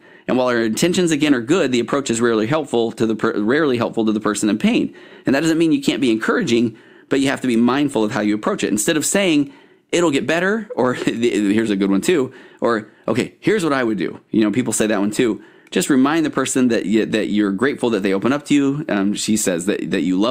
And while our intentions again are good, the approach is rarely helpful to the per- rarely helpful to the person in pain. And that doesn't mean you can't be encouraging, but you have to be mindful of how you approach it. Instead of saying, it'll get better. Or here's a good one too. Or okay, here's what I would do. You know, people say that one too. Just remind the person that you, that you're grateful that they open up to you. Um, she says that that you love